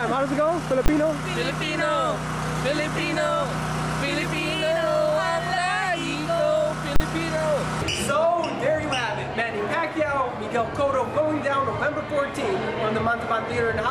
how does it go? Filipino? Filipino. Filipino. Filipino. Filipino. So there you have it, Manny Pacquiao, Miguel Cotto going down November 14th on the Montalban Theater in